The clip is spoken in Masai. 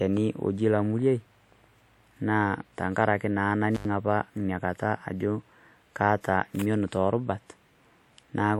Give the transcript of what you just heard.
lchani loji Lamuriai naa tenkaraki naning apa iniakata ajo kaata mion too irubat neaku